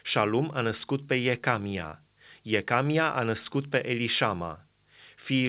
Shalum a născut pe Iecamia, Iecamia a născut pe Elishama fiii